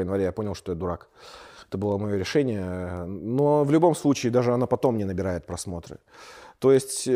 января, я понял, что я дурак. Это было мое решение. Но в любом случае, даже она потом не набирает просмотры. То есть